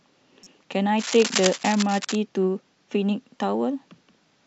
can I take the M R T to Phoenix Tower